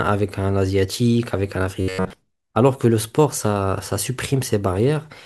avec un Asiatique, avec un Africain, alors que le sport, ça, ça supprime ces barrières